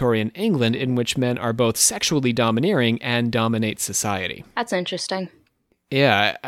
Victorian England, in which men are both sexually domineering and dominate society. That's interesting. Yeah,